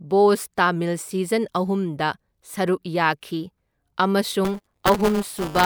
Bose Tamil season ꯑꯍꯨꯝꯗ ꯁꯔꯨꯛ ꯌꯥꯈꯤ ꯑꯃꯁꯨꯡ ꯑꯍꯨꯝ ꯁꯨꯕ